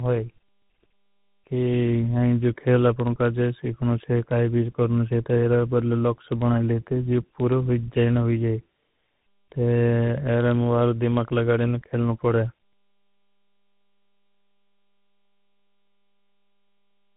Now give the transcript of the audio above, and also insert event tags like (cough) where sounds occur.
होई हैं जो खिल आपका काजे। सीखना है काई बीज़ करना है ते इरे बल लोक्स बना लेते हैं। जीव पूरो हुईज़े न हुईज़ ते (hesitation) एरे मवारुदी मकल। गड़ीन खेलना पड़े।